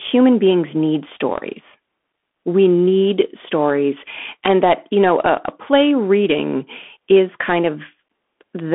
human beings need stories we need stories and that you know a, a, play reading is kind of